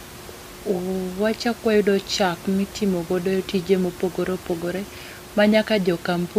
Wachak wayudo chak mitimo godo tije mopogore opogre ma nyaka jo kampuni